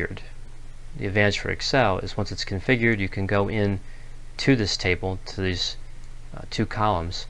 the advantage for Excel is once it's configured you can go in to this table, to these uh, two columns,